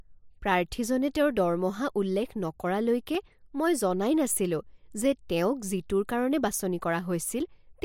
প্ৰাৰ্থীজনে তেওঁৰ দৰমহা উল্লেখ নকৰালৈকে মই জনাই নাছিলোঁ যে তেওঁক যিটোৰ কাৰণে বাছনি কৰা হৈছিল